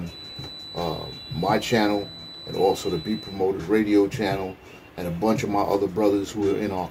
uh, my channel and also the Beat Promoters Radio channel and a bunch of my other brothers who are in our